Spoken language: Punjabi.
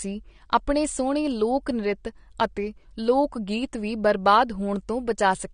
ਅਸੀਂ ਆਪਣੇ ਸੁਹਣੇ ਲੋਕ-ਨ੍ਰਿਤ ਅਤੇ ਲੋਕ-ਗੀਤ ਵੀ ਬਰਬਾਦ ਹੋਣ ਤੋਂ ਬਚਾ